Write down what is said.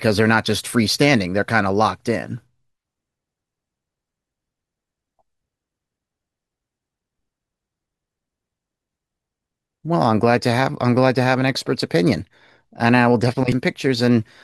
because they're not just freestanding, they're kind of locked in. Well, I'm glad to have I'm glad to have an expert's opinion. And I will definitely some pictures and